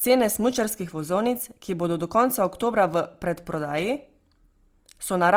Cene smučarskih vozovnic, ki bodo do konca oktobra v predprodaji, so na